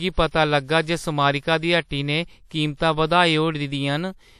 मिगी पता लग्गा जे स्मारिका दी हट्टी ने कीमतां बधाई ओड़ी दियां हियां,